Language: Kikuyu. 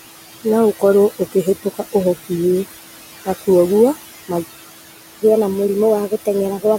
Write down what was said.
no ũkorũo ũkĩhĩtũka ũhoti ũyũ, na kwoguo magĩe na mũrimũ wa gũtenyera gwa